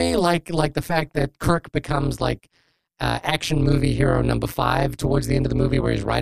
me, like like the fact that Kirk becomes like uh, action movie hero number five towards the end of the movie, where he's riding